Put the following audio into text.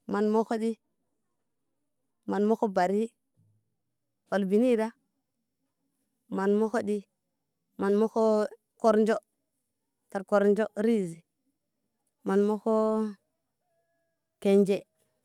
Maan nɔko ɗi, maan nɔko barɲi. Al bineyda, maan nɔko ɗi, maan nɔkoo kornɟo tar kornɟo rizi. Maan nɔko, kenɟe,